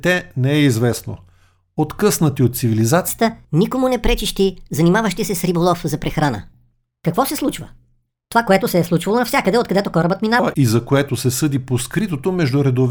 те, не е известно. Откъснати от цивилизацията, никому не пречищи, занимаващи се с риболов за прехрана. Какво се случва? Това, което се е случвало навсякъде, откъдето корабът минава и за което се съди по скритото между редовете